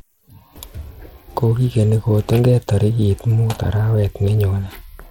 Kokigeni kotunge tarikiit muut arawet nenyone